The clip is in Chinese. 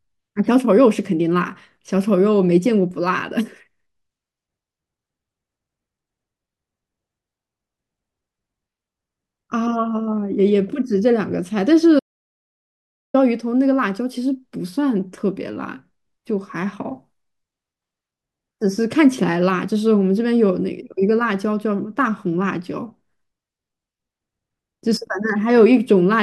小炒肉是肯定辣，小炒肉没见过不辣的 啊，也也不止这两个菜，但是椒鱼头那个辣椒其实不算特别辣，就还好，只是看起来辣。就是我们这边有那有一个辣椒叫什么大红辣椒。就是反正还有一种辣